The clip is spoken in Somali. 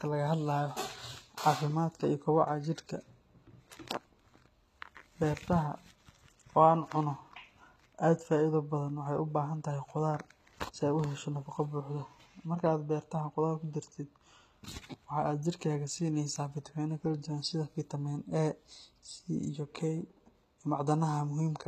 laga hadlayo caafimaadka iyo koboca jidhka. Bertaha, oo ah cunno aad u faa’iido badan, waxay u baahan tahay qudaar si ay u hesho nafaqo buuxda. Marka aad bertaha qudaar ku dartid, waxa aad jirkaaga siinaysaa fitamiinno kala duwan sida fitamiin A, C, iyo K, iyo macdanaha muhiimka